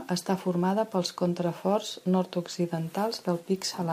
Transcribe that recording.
està formada pels contraforts nord-occidentals del Pic Salado.